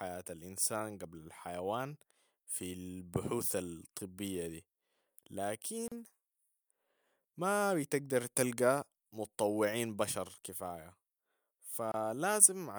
حياة الإنسان قبل الحيوان في البحوث الطبية، لكن ما بتقدر تلقى مطوعين بشر كفاية، فلازم